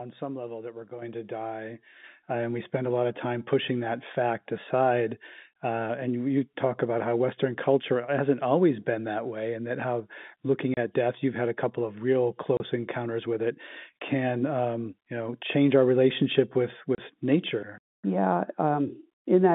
on some level that we're going to die uh, and we spend a lot of time pushing that fact aside uh, and you, talk about how western culture hasn't always been that way and that how looking at death you've had a couple of real close encounters with it can um, you know change our relationship with with nature yeah um, in that